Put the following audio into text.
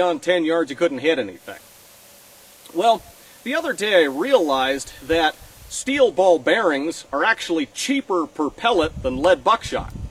beyond 10 yards you couldn't hit anything. Well, the other day I realized that steel ball bearings are actually cheaper per pellet than lead buckshot.